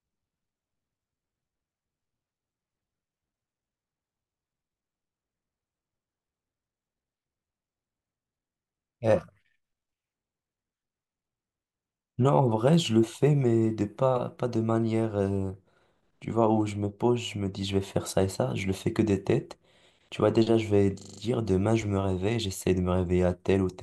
Ouais. Non, en vrai, je le fais, mais de pas, pas de manière, euh, tu vois, où je me pose, je me dis, je vais faire ça et ça. Je le fais que des têtes. Tu vois, déjà, je vais dire, demain, je me réveille, j'essaie de me réveiller à telle ou telle